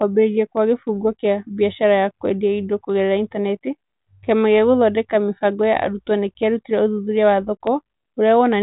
kwambĩrĩria kwa kĩbungo kĩa kĩa biacara ya kwendia indo kũgerera intaneti, Kĩama gĩa Gũthondeka Mĩbango ya Arutwo nĩ kĩarutire ũthuthuria wa thoko ũrĩa